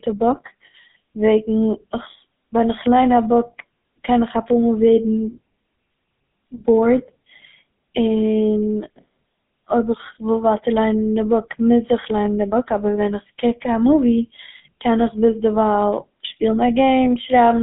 גוטע בוק, וועגן איך, ווען איך ליין א בוק קען איך א פאר מאל ווערן בוארד, און אויב איך וויל ווייטער ליינען א בוק מוז איך ליינען א בוק אבער ווען איך קוק א מובי קען איך ביז דערווייל שפילן א געים, שרייבן